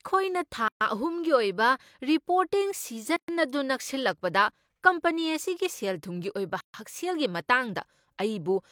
ꯑꯩꯈꯣꯏꯅ ꯊꯥ ꯑꯍꯨꯝꯒꯤ ꯑꯣꯏꯕ ꯔꯤꯄꯣꯔꯇꯤꯡ ꯁꯤꯖꯟ ꯑꯗꯨ ꯅꯛꯁꯤꯜꯂꯛꯄꯗ ꯀꯝꯄꯅꯤ ꯑꯁꯤꯒꯤ ꯁꯦꯜ ꯊꯨꯝꯒꯤ ꯑꯣꯏꯕ ꯍꯛꯁꯦꯜꯒꯤ ꯃꯇꯥꯡꯗ ꯑꯩꯕꯨ